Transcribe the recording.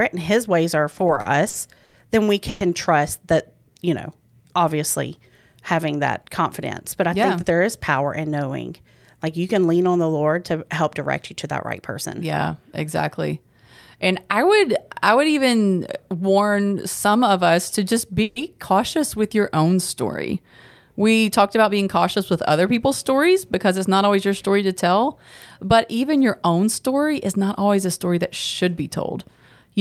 it and his ways are for us, then we can trust that, you know, obviously having that confidence. But I yeah. think that there is power in knowing. Like you can lean on the Lord to help direct you to that right person. Yeah, exactly. And I would I would even warn some of us to just be cautious with your own story. We talked about being cautious with other people's stories because it's not always your story to tell, but even your own story is not always a story that should be told. You